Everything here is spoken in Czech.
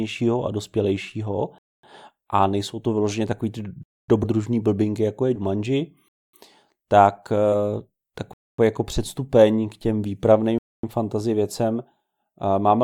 výraznějšího a dospělejšího, a nejsou to vyloženě takový ty dobrodružní blbinky, jako je Jumanji, tak eh, takový jako předstupeň k těm výpravným fantazi věcem eh, máme